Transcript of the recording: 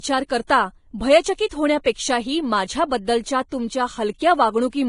विचार करता, भयचकित होण्यापेक्षाही माझ्याबद्दलच्या तुमच्या हलक्या वागणुकीमुळे